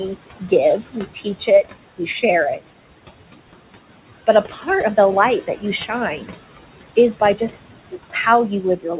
we give, we teach it, we share it. But a part of the light that you shine is by just how you live your